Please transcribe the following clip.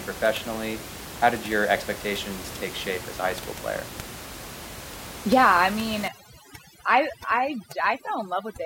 professionally? How did your expectations take shape as a high school player? Yeah, I mean, I I I fell in love with